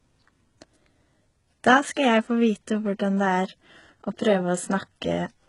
Da skal jeg få vite hvordan det er å prøve å snakke